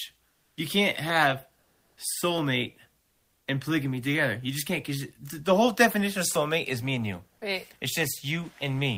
You can't have soulmate and polygamy together. You just can't because the whole definition of soulmate is me and you. Right. It's just you and me.